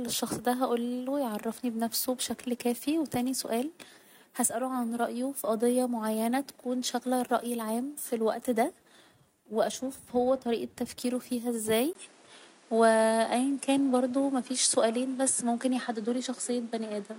للشخص ده هقوله يعرفني بنفسه بشكل كافي وتاني سؤال هسأله عن رأيه في قضية معينة تكون شاغلة الرأي العام في الوقت ده و أشوف هو طريقة تفكيره فيها ازاي و اياً كان برضه مفيش سؤالين بس ممكن يحددولي شخصية بني ادم